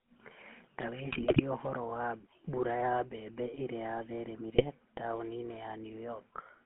Ta wĩcirie ũhoro wa mbura ya mbembe ĩrĩa yatheremire taũni-inĩ ya New York.